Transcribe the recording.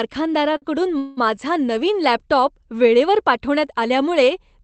कारखानदाराकडून माझा नवीन लॅपटॉप वेळेवर पाठवण्यात आल्यामुळे